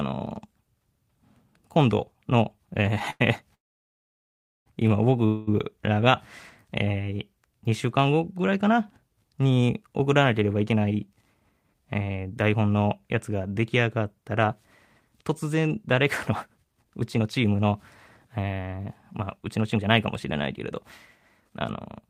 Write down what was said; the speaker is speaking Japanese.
の、今度の、えー今僕らが、えー、2週間後ぐらいかなに送らなければいけない、えー、台本のやつが出来上がったら突然誰かの うちのチームの、えー、まあうちのチームじゃないかもしれないけれどあの